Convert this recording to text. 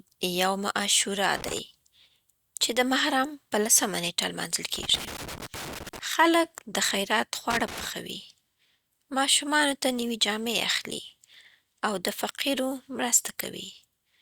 یوم عاشورا دی، چې د محرم په لسمه نېټه لمانځل کېږي. خلک د خیرات خواړه پخوي، ماشومانو ته نوې جامې اخلي، او د فقیرو مرسته کوي.